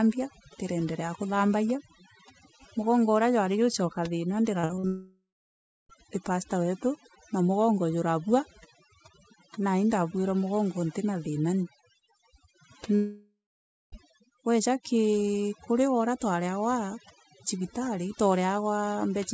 kuthambia ndiraendelea kuthambagia mugungo uria jwari juigucooka thiina ndiraromberwa ii pastor wetu na mugongo jurabua nai indabuire mugongo ntina thiina ni weeja kiri kurigwa uria twariagwa cibitari twareegwa. Mbeca